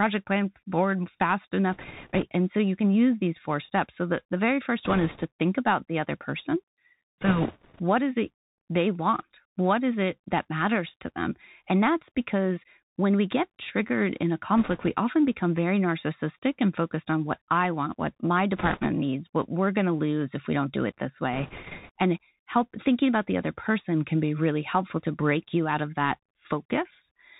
project plan forward fast enough, right?" And so you can use these four steps. So the the very first one is to think about the other person. So what is it they want? What is it that matters to them? And that's because when we get triggered in a conflict, we often become very narcissistic and focused on what I want, what my department needs, what we're going to lose if we don't do it this way. And help thinking about the other person can be really helpful to break you out of that focus.